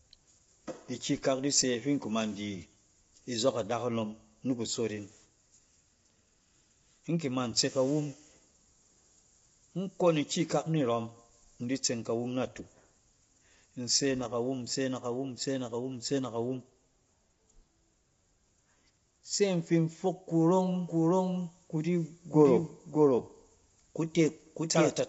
Ikyikak di se fin kuman di izɔk adakunom ni kusot in. In kuman tse kawum, in kon ikyikak nirɔm in di tseng kawun natuk. In se na kawum, in se nakawum, in se na kawum, in se na kawum, se in fin fok kurong ku di gorok, ku te